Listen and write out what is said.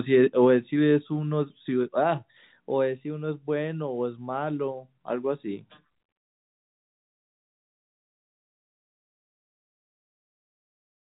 si, o es, si es uno, si, ah, o es si uno es bueno o es malo, algo así.